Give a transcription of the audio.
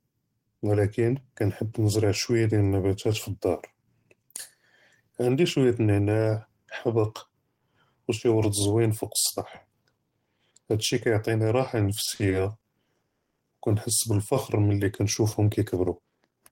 ולכין כנחב נזרע שוויה דיאל אלנבתאת פלאדאר، עינדי שוויה ד אלנענע، חבק ושי ורד זוין פוק אלסטח، האד שי כיעטיני ראחה נפסיה וכנחס בלפח'ר מלי כנשופהום כיכברו.